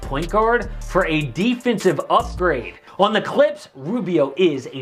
point guard for a defensive upgrade on the clips, Rubio is a